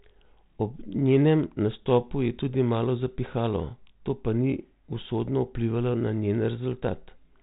Ob njenem nastopu je tudi malo zapihalo, to pa ni usodno vplivalo na njen rezultat.